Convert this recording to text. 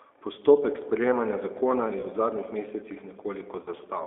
Postopek sprejemanja zakona je v zadnjih mesecih nekoliko zastal.